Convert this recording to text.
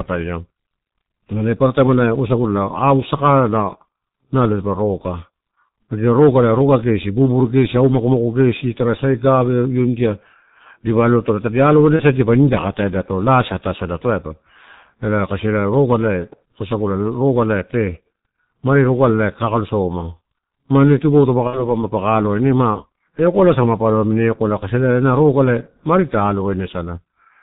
kadaia ela paparataim ela wasagula au sakai nalo dipa roga, adina roga ela roga ela roga gesi tara sai gave ionidia dipa alo atoro. Tadi alowaina adi nidapa ka ataisada, laa sa ataisalato, ela kasi roga ela wasagula roga elai kee mari roga elai kakalo soma. Ma ine tibou mapaka aloa ine ma ekoaiasa mapa oloa amini ekoala kasi ena rogu mari ta alowaina sala.